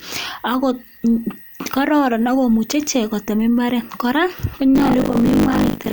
kororon ak komuchi ichek kotem imbaret kora konyolu komi mwanik